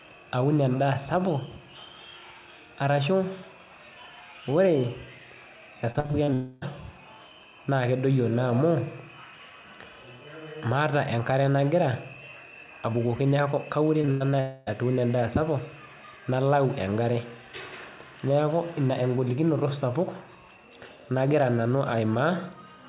endaa sapuk ashu ore esapuko endaa na kedoyio na amu meeta enkare napikita na kaure nye atipika endaa sapuk nalau enkare neaku ina engolikino sapuk nagira nanu aimaa